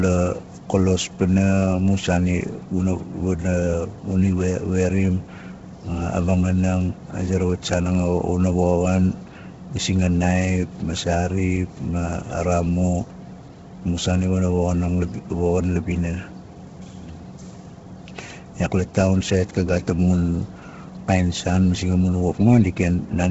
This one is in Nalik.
a kalos pana a mu saan iwa guna i ganat we wana werimang a vanganang aze ra wat saan anga xuna i woxing masing a naaip ma saarip ma a raamu a mu saan i wana woxin la woxing la bina iyaak la taaun saait ka gaata mun kaain saan masing a mun wokman di ken naandi